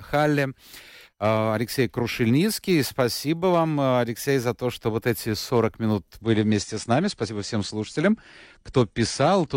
Халле. А, Алексей Крушельницкий. Спасибо вам, э, Алексей, за то, что вот эти 40 минут были вместе с нами. Спасибо всем слушателям, кто писал. Тут